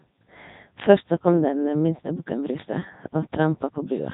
Først så kom den minste bukken Bruse og trampa på brua.